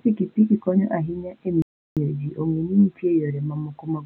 pikipiki konyo ahinya e miyo ji ong'e ni nitie yore mamoko mag